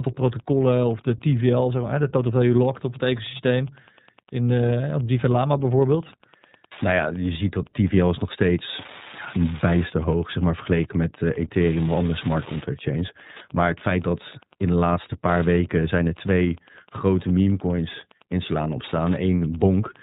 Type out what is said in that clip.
aantal protocollen of de TVL, zeg maar, de Total Value Locked op het ecosysteem. In de, eh, op Lama bijvoorbeeld. Nou ja, je ziet dat TVL is nog steeds ja, niet bijster hoog, zeg maar, vergeleken met eh, Ethereum of andere smart contract chains. Maar het feit dat in de laatste paar weken zijn er twee grote meme coins in Solana opstaan. Eén Bonk,